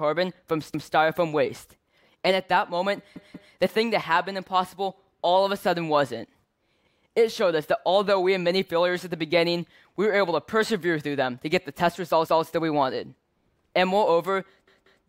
carbon from styrofoam waste. And at that moment, the thing that had been impossible all of a sudden wasn't. It showed us that although we had many failures at the beginning, we were able to persevere through them to get the test results that we wanted. And moreover,